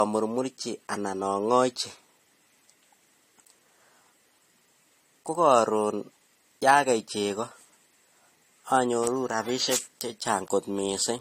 omurmurji ana ongochi ko koron kagei chego anyoruu rabishek chechang kot missing